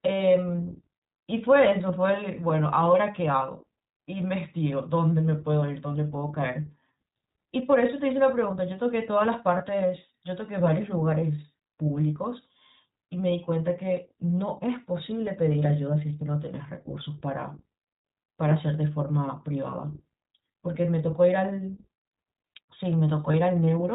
em, y fue eso, fue el, bueno, ¿ahora qué hago? Investigo, ¿dónde me puedo ir? ¿Dónde puedo caer? Y por eso te hice la pregunta, yo toqué todas las partes, yo toqué varios lugares públicos y me di cuenta que no es posible pedir ayuda si es que no tenés recursos para, para hacer de forma privada. Porque me tocó ir al, sí, me tocó ir al neuro,